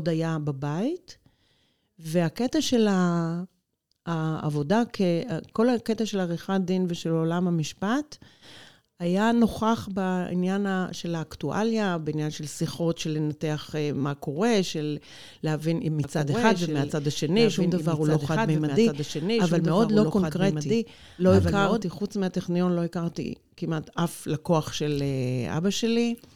היה בבית. והקטע של ה... העבודה, כן. כל הקטע של עריכת דין ושל עולם המשפט, היה נוכח בעניין של האקטואליה, בעניין של שיחות, של לנתח אה, מה קורה, של להבין מצד אחד ומהצד השני, שום דבר הוא לא חד-מימדי, אבל מאוד לא קונקרטי. לא mm. הכרתי, חוץ מהטכניון, לא הכרתי כמעט אף לקוח של אה, אבא שלי.